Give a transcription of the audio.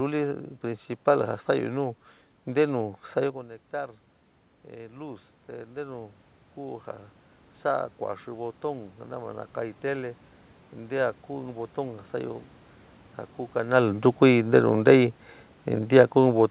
lulí principal staayo nuu ntenu sa´ayo conector luz, te ntinu kuu jaa saa kuaxi botón na va na katí tele te ntilia kuu botón ja sorayo jaa canal ntukui, nte nu ntenu tee, ntilia kuu